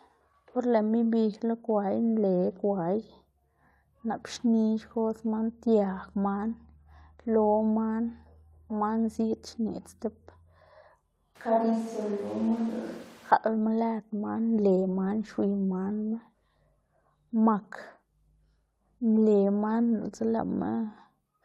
or lë'ma ibig lo gway, nle gway nap xni xkodz man, diag man, lo man, man ziꞌd xneꞌdz tib karisia loma dele kaꞌlma lëd man nle man xwiy manma. Mak nle man diꞌltsa lëꞌma